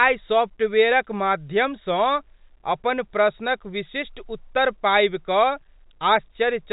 सॉफ्टवेयरक माध्यमसँ अपन प्रश्नक विशिष्ट उत्तर पाबि कऽ आश्चर्यचकित